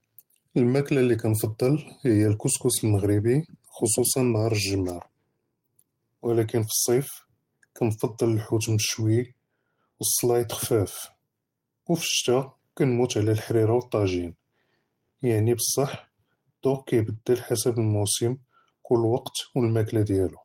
אֶלְמַאקְלַה אֶלְלִי כַּאנְפַדַּל הִיַּא אֶלְקְּסְקּוּס אֶלְמַרְבְּקִי חְ'וּסוּסַאן נְהַאר אֶלְגֻּמְעַה, וְלָקִין פִי אֶלְصִיף כַּאנְפַדַּל אֶלְחֻوت מְשׁוּי וְאֶסְסְלַאיְצ חְפָّاف, וּפִי אֶלְשִּׁטָּא כַּאנְמוּת עַלַא אֶלְחַרִירָה וְאֶלְטַּאג'ין, יַעְנִי בֶּל־صַּح אֶלְדּוּק קַאיְבְּדֶל חַסְבּ אֶלְמּוּסִים וְאֶלְווַקְת וְאֶלְמַאקְלַה דִּיַאלו.